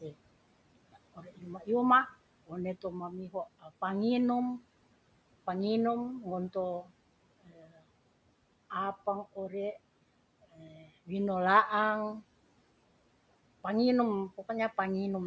ore yuma yuma one to mamiho panginum ngonto apang ore, winolaang, panginum pokonya panginum